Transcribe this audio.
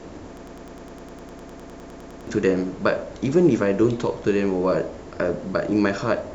to them but even if I don't talk to them or what uh but in my heart